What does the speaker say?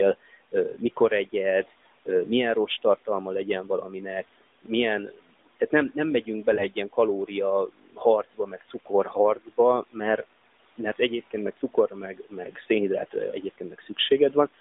mikor egyed, milyen rost tartalma legyen valaminek, milyen, tehát nem, nem megyünk bele egy ilyen kalória harcba, meg cukor harcba, mert, mert egyébként meg cukorra, meg, meg szénhidrátra egyébként meg szükséged van.